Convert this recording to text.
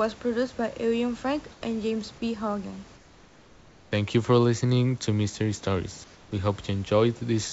was produced by William Frank and James P. Hogan. Thank you for listening to Mystery Stories. We hope you enjoyed this